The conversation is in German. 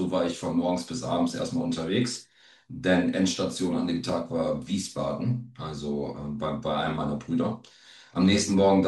so war ich von morgens bis abends erstmal unterwegs. Denn Endstation an dem Tag war Wiesbaden, also äh, bei, bei einem meiner Brüder. Am nächsten Morgen